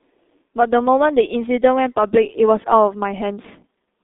but the moment the incident went public it was out of my hands